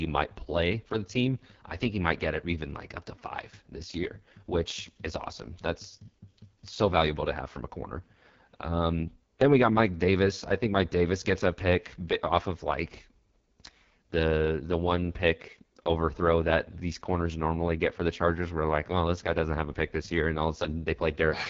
might play for the team. I think he might get it even like up to five this year, which is awesome. That's so valuable to have from a corner. Um, then we got Mike Davis. I think Mike Davis gets a pick off of like the the one pick overthrow that these corners normally get for the Chargers. We're like, well, this guy doesn't have a pick this year, and all of a sudden they play Derek